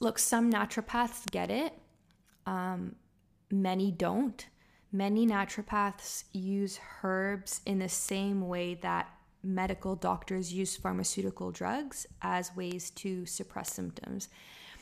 look, some naturopaths get it, um, many don't. Many naturopaths use herbs in the same way that medical doctors use pharmaceutical drugs as ways to suppress symptoms.